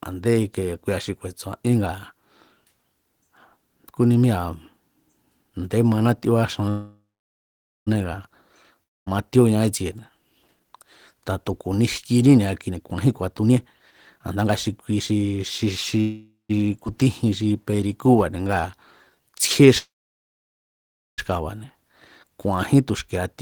a̱ndé ike kuira̱ xi kju̱e̱tsura̱ íén ngaa̱ kúnímíra̱ ndé maná tíóá xanné ngaa̱ ma tíóña ítsiene̱ tu̱a tu̱ kuni jkiní ni̱a kuine̱ ku̱a̱njín ku̱a̱tuníe a̱nda nga xi kui xi xi tíkutíjin xi perikúba̱ne̱ ngaa̱ tsjíé xka̱ba̱ne̱ ku̱a̱njín tu̱xki̱e̱a̱